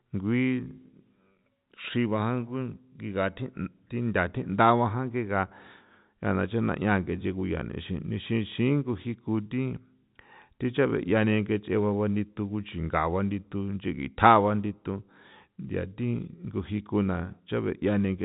thinda thje ndagua ke ka ncha na nche ko yaa nixinxi jii ko thi thi chja ncha ne ke nche ko yaa ngani thoo ko chingagua tu nchi ni taogua ni thjo ncha thi ko jii ku naa chabee ngani thi